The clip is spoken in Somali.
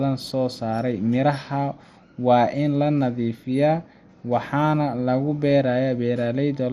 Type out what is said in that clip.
badan soo saaray. Mirahan waa in la nadiifiyaa, waxaana lagu beerayaa meelaha